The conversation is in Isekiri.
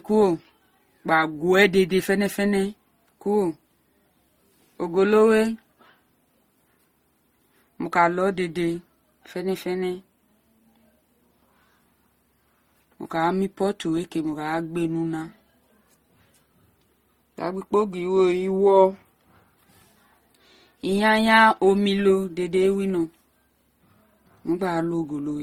kuro gba gu we dèdè fénèfénè kuro ogolo we mo ka lóò dede fénèfénè mo ka rin pottí wo ká gbe ni una igbagba ikpogiri we iwọ yayan omilo dèdè wo we winó mo gba lóò ogoluwe